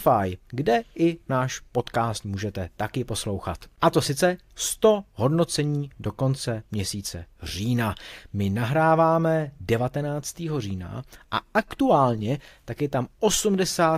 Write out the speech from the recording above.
Spotify, kde i náš podcast můžete taky poslouchat. A to sice 100 hodnocení do konce měsíce října. My nahráváme 19. října a aktuálně tak je tam 87